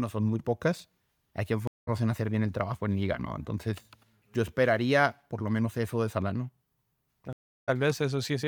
no son muy pocas. Hay que enfocarnos en hacer bien el trabajo en Liga, ¿no? Entonces, yo esperaría por lo menos eso de ¿no? Ah, tal vez eso sí es